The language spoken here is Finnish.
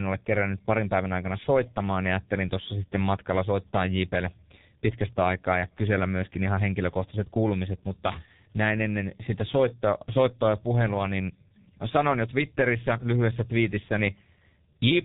en ole kerännyt parin päivän aikana soittamaan, niin ajattelin tuossa sitten matkalla soittaa JPlle pitkästä aikaa ja kysellä myöskin ihan henkilökohtaiset kuulumiset, mutta näin ennen sitä soitto, soittoa ja puhelua, niin sanoin jo Twitterissä lyhyessä twiitissä, niin J.P.